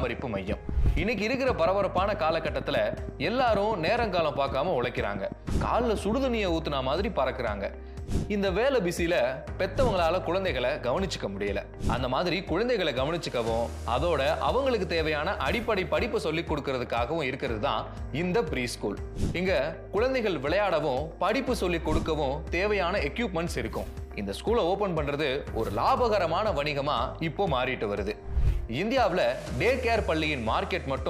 பராமரிப்பு மையம் இன்னைக்கு இருக்கிற பரபரப்பான காலகட்டத்தில் எல்லாரும் நேரங்காலம் பார்க்காம உழைக்கிறாங்க காலில் சுடுதண்ணியை ஊற்றுனா மாதிரி பறக்கிறாங்க இந்த வேலை பிஸியில் பெத்தவங்களால குழந்தைகளை கவனிச்சுக்க முடியல அந்த மாதிரி குழந்தைகளை கவனிச்சுக்கவும் அதோட அவங்களுக்கு தேவையான அடிப்படை படிப்பு சொல்லிக் கொடுக்கறதுக்காகவும் இருக்கிறது தான் இந்த ப்ரீ ஸ்கூல் இங்க குழந்தைகள் விளையாடவும் படிப்பு சொல்லிக் கொடுக்கவும் தேவையான எக்யூப்மெண்ட்ஸ் இருக்கும் இந்த ஸ்கூலை ஓபன் பண்றது ஒரு லாபகரமான வணிகமா இப்போ மாறிட்டு வருது இந்தியாவில் டே கேர் பள்ளியின் மார்க்கெட் மட்டும்